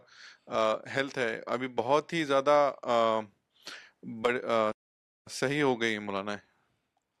health ہے ابھی بہت ہی زیادہ صحیح ہو گئی ہے مولانا